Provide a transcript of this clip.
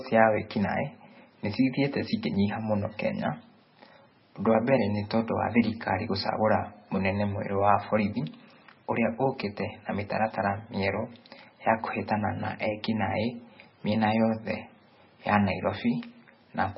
cia wĩkinaĩ, nĩcithiĩte cikĩnyiha mũno Kenya. Ũndũ wa mbere nĩ tondũ wa thirikari gũcagũra mũnene mũerũ wa borithi, ũrĩa ũkĩte na mĩtaratara mĩerũ ya kũhĩtana na ekinaĩ, mĩena yothe ya Nairobi na